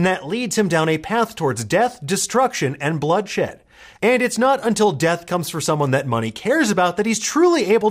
that leads him down a path towards death, destruction, and bloodshed. And it's not until death comes for someone that Munny cares about that he's truly able